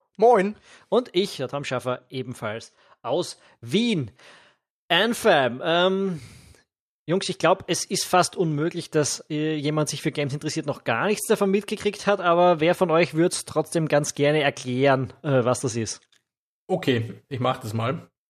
Moin. Und ich, der Tom Schaffer, ebenfalls aus Wien. Anthem. Ähm Jungs, ich glaube, es ist fast unmöglich, dass äh, jemand sich für Games interessiert, noch gar nichts davon mitgekriegt hat, aber wer von euch würde es trotzdem ganz gerne erklären, äh, was das ist? Okay, ich mache das mal.